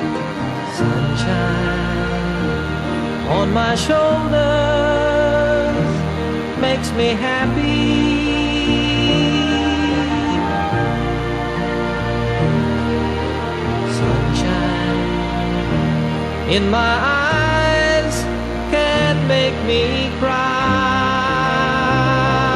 Sunshine on my shoulders makes me happy. Sunshine in my eyes can make me cry.